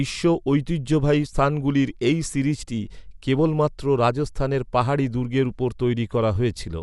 বিশ্ব ঐতিহ্যবাহী স্থানগুলির এই সিরিজটি কেবলমাত্র রাজস্থানের পাহাড়ি দুর্গের ওপর তৈরি করা হয়েছিল।